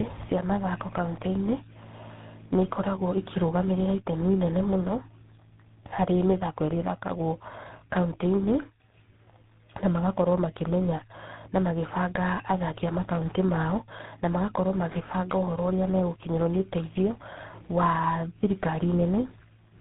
cia mathako kaunti-inĩ, nĩikoragwo cikĩrũgamĩrĩra itemi nene mũno, harĩ mĩthako ĩrĩa ĩthakagwo kaunti-inĩ, na magakorwo makĩmenya na magabanga athaki a makaunti mao, na magakorwo magĩbanga ũhoro ũría magũkorwo magĩkinyĩrwo nĩ ũteithio wa thirikari nene